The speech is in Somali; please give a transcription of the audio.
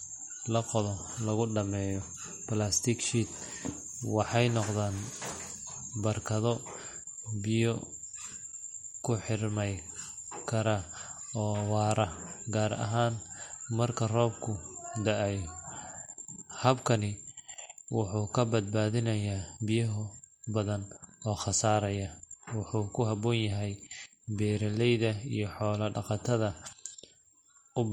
lagu dameyo plastic sheet wexee noqdan biyo ku xirmi kara gar ahan marka robku daay, habkani wuxuu ka badbadinaya boyoho badan oo qasaraya, wuxuu ku habon yahay beera leyda iyo xola daqatadha u